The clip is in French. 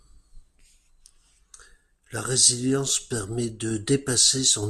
La résilience permet de dépasser son